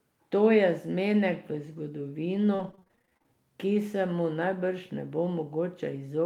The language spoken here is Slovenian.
to je zmenek z zgodovino, ki se mu najbrž ne bo mogoče